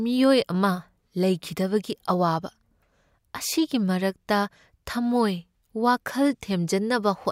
ꯃꯤꯑꯣꯏ ꯑꯃ ꯂꯩꯈꯤꯗꯕꯒꯤ ꯑꯋꯥꯕ ꯑꯁꯤꯒꯤ ꯃꯔꯛꯇ ꯊꯝꯃꯣꯏ ꯋꯥꯈꯜ ꯊꯦꯝꯖꯟꯅꯕ